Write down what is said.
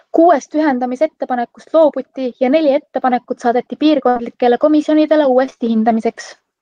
Kuuest ühendamisettepanekust loobuti ja neli ettepanekut saadeti piirkondlikele komisjonidele uuesti hindamiseks.